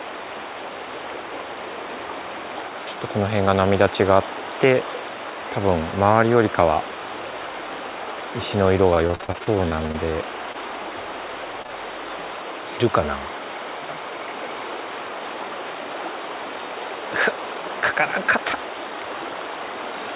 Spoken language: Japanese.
ちょっとこの辺が波立ちがあって多分周りよりかは石の色が良さそうなんでるかなかからんかった